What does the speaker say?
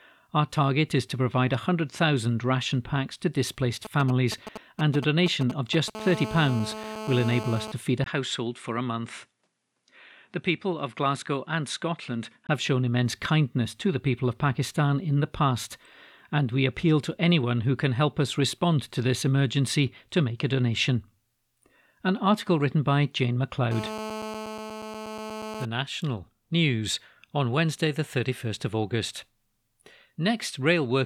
Our target is to provide 100,000 ration packs to displaced families, and a donation of just £30 will enable us to feed a household for a month. The people of Glasgow and Scotland have shown immense kindness to the people of Pakistan in the past, and we appeal to anyone who can help us respond to this emergency to make a donation. An article written by Jane MacLeod. The National News on Wednesday, the 31st of August. Next rail workers'